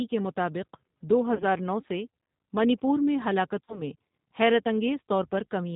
کے مطابق، دو ہزارنو سے منی پور میں ہلاکتوں میں حیرت انگیز طور پر کمی